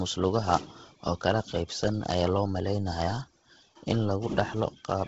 lugaha oo kala qaybsan ayaa loo malaynayaa in lagu dhaxlo qaab